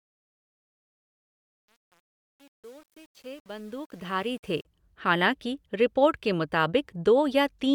शुरुआती रिपोर्टों का मानना था कि दो से छह बंदूकधारी थे, हालाँकि, रिपोर्ट के मुताबिक दो या